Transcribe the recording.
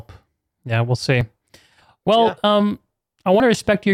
Yeah, we'll see. Well, yeah. um, I want to respect your